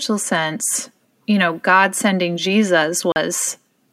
sense, you know, God sending Jesus was